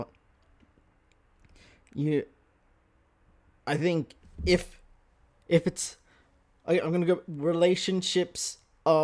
You I think if if it's I, am gonna go relationships are